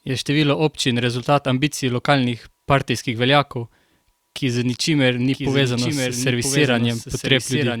Je število občin rezultat ambicij lokalnih partijskih veljakov, ki z ničimer ni povezano s servisiranjem potreb ljudi?